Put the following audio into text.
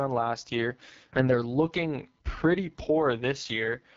round last year, and they're looking pretty poor this year.